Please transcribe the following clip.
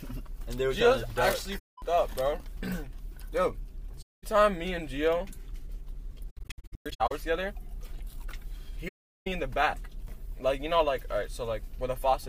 and they were Gio's actually f- up, bro. Yo, time me and Geo took a shower together, he me in the back, like you know, like all right, so like with a faucet,